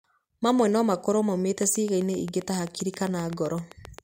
Mamwe no makorwo maumĩte ciĩga-inĩ ingĩ ta hakiri kana ngoro.